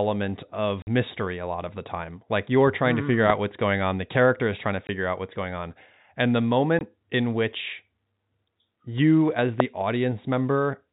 element of mystery a lot of the time like you're trying mm-hmm. to figure mm. out what's going on the character is trying to figure out what's going on and the moment in which you as the audience member